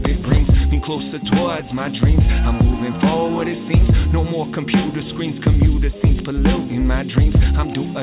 it brings me closer towards my dreams. I'm moving forward, it seems. No more computer screens, commuter scenes polluting my dreams. I'm do a uh,